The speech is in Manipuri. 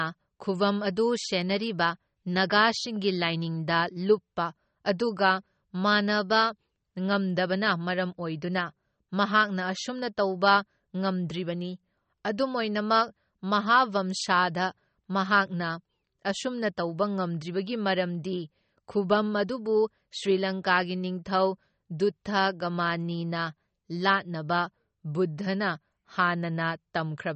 ꯈꯨꯕꯝ ꯑꯗꯨ ꯁꯦꯟꯅꯔꯤꯕ ꯅꯥꯒꯥꯁꯤꯡꯒꯤ ꯂꯥꯏꯅꯤꯡꯗ ꯂꯨꯞꯄ ꯑꯗꯨꯒ ꯃꯥꯟꯅꯕ ꯉꯝꯗꯕꯅ ꯃꯔꯝ ꯑꯣꯏꯗꯨꯅ ꯃꯍꯥꯛꯅ ꯑꯁꯨꯝꯅ ꯇꯧꯕ ꯉꯝꯗ꯭ꯔꯤꯕꯅꯤ, ꯑꯗꯨꯝ ꯑꯣꯏꯅꯃꯛ ꯃꯍꯥꯕꯝꯁꯥꯗ ꯃꯍꯥꯛꯅ ꯑꯁꯨꯝꯅ ꯇꯧꯕ ꯉꯝꯗ꯭ꯔꯤꯕꯒꯤ ꯃꯔꯝꯗꯤ ꯈꯨꯚꯝ ꯑꯗꯨꯕꯨ ꯁ꯭ꯔꯤꯂꯪꯀꯥꯒꯤ ꯅꯤꯡꯊꯧ ꯗꯨꯠꯊꯒꯃꯅꯤꯅ ꯂꯥꯠꯅꯕ ꯕꯨꯗꯙꯅ ꯍꯥꯟꯅꯅ ꯇꯝꯈ꯭ꯔꯕꯅꯤ꯫